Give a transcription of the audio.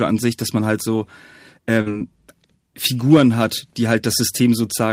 an sich, dass man halt so ähm, Figuren hat, die halt das System sozusagen